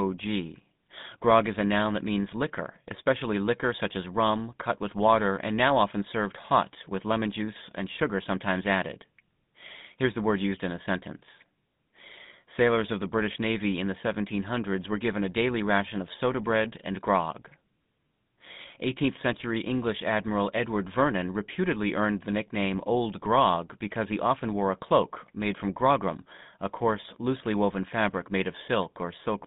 O G. Grog is a noun that means liquor, especially liquor such as rum, cut with water, and now often served hot, with lemon juice and sugar sometimes added. Here's the word used in a sentence. Sailors of the British Navy in the 1700s were given a daily ration of soda bread and grog. 18th century English Admiral Edward Vernon reputedly earned the nickname Old Grog because he often wore a cloak made from grogram, a coarse, loosely woven fabric made of silk or silk